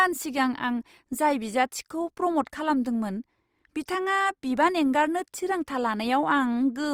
दान सिगां आं जाय बिजाथिखौ प्रम'ट खालामदोंमोन बिथाङा बिबान एंगारनो थिरांथा लानायाव आं